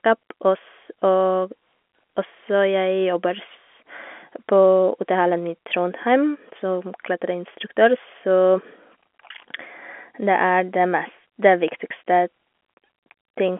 oss og og så jeg jobber s på UteHallen i Trondheim, som klatreinstruktør, så det er det mest det viktigste ting